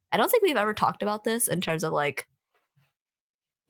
I don't think we've ever talked about this in terms of like